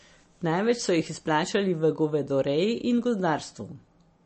Največ so jih izplačali v govedoreji in gozdarstvu.